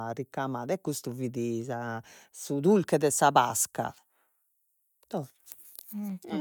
ricamada, e custu fit sa su dulche de sa Pasca